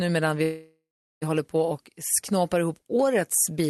nu medan vi håller på och knåpar ihop årets